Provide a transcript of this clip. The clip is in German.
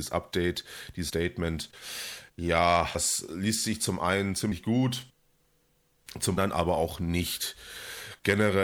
dieses Update, dieses Statement, ja, das liest sich zum einen ziemlich gut zum anderen aber auch nicht. Generell